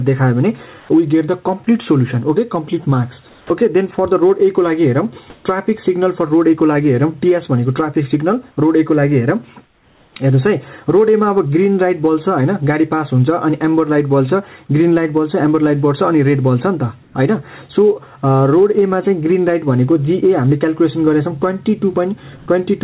देखायो भने we get the complete solution okay complete marks okay then for the road एको लागि हेरौँ ट्राफिक सिग्नल फर रोड एको लागि हेरौँ टिएस भनेको ट्राफिक सिग्नल रोड एको लागि हेरौँ हेर्नुहोस् है रोड एमा अब ग्रिन लाइट बल्छ होइन गाडी पास हुन्छ अनि एम्बर लाइट बल्छ ग्रिन लाइट बल्छ एम्बर लाइट बल्छ अनि रेड बल्छ नि त होइन सो रोड एमा चाहिँ ग्रिन लाइट भनेको जिए हामीले क्यालकुलेसन गरेका छौँ ट्वेन्टी टू पोइन्ट ट्वेन्टी